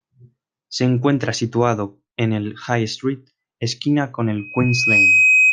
Se encuentra situado en el High Street, esquina con el Queen's Lane.